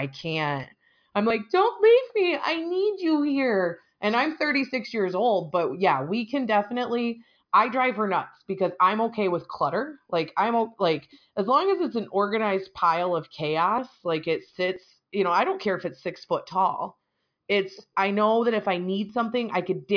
I can't. I'm like, don't leave me. I need you here. And I'm 36 years old, but yeah, we can definitely. I drive her nuts because I'm okay with clutter. Like I'm like as long as it's an organized pile of chaos, like it sits. You know, I don't care if it's six foot tall. It's I know that if I need something, I could